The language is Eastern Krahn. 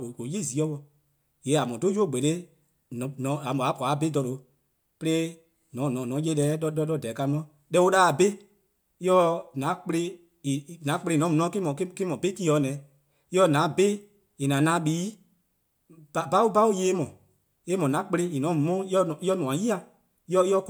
:or :korn-a 'de 'yli-a zi-a dih, :yee' :a mor :or 'dhu-a 'nynuu: :gbolo'+ :mor :a po :a bhuh+ :dha :due' 'de :an 'ye deh 'de :dhehehn ka 'di, deh an 'da-dih bhun+, :an kpleh :en :ne-a 'de :on 'di :me-: 'dhu bhun+ :ne 'o :daa, eh :se :an 'bhuh+ :an na-dih-a buh+ buh+-' eh se-ih :mor :daa, :an kplen :en :ne-a 'de :on 'di :mor en :nmor 'yi-dih, :mor en